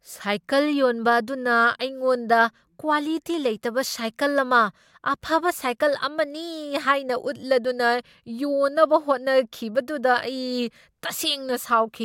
cycle ꯌꯣꯟꯕ ꯑꯗꯨꯅ ꯑꯩꯉꯣꯟꯗ ꯀ꯭ꯋꯥꯂꯤꯇꯤ ꯂꯩꯇꯕ ꯁꯥꯏꯀꯜ ꯑꯃ ꯑꯐꯕ ꯁꯥꯏꯀꯜ ꯑꯃꯅꯤ ꯍꯥꯏꯅ ꯎꯠꯂꯗꯨꯅ ꯌꯣꯟꯅꯕ ꯍꯣꯠꯅꯈꯤꯕꯗꯨꯗ ꯑꯩ ꯇꯁꯩꯡꯅ ꯁꯥꯎꯈꯤ